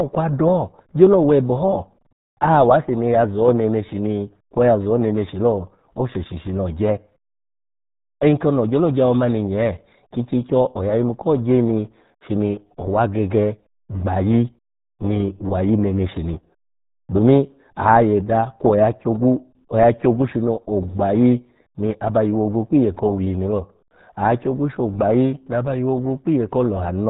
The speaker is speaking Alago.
kwa ada ho gyolowebe ho awase ni ya zo neneshi ni kwo oya zo neneshi lo oshoshi shino ogye, nkono ogyolo gya awo mani nyee ki ikyikyo oya yimu kogye shini owa gege gbayi ni wayi nene shi ni domin oya yeda kwo oya kyogwu, oya kyogwu shini ogbayi ni aloa yuwo gwu kpi iye kowi ini lo, akyogwu sho gbayi na aba yuwogwu kpiye ki olaha ni